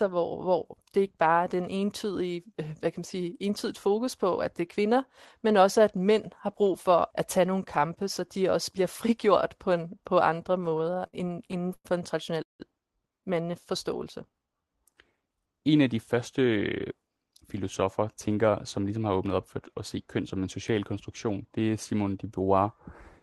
hvor, hvor det ikke bare er den entydige, øh, hvad kan man sige, entydigt fokus på, at det er kvinder, men også at mænd har brug for at tage nogle kampe, så de også bliver frigjort på, en, på andre måder end, inden for en traditionel mandeforståelse. En af de første øh, filosofer, tænker, som ligesom har åbnet op for at se køn som en social konstruktion, det er Simone de Beauvoir,